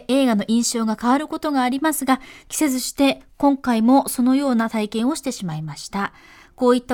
映画の印象が変わることがありますが、着せずして今回もそのような体験をしてしまいました。こういった